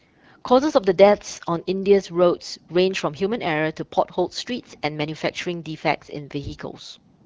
causes of the deaths on India's roads range from human error to potholed streets and manufacturing defects in vehicles